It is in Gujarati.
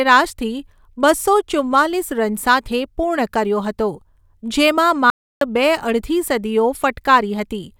સરેરાશથી બસો ચુંમાલીસ રન સાથે પૂર્ણ કર્યો હતો, જેમાં બે અડધી સદીઓ ફટકારી હતી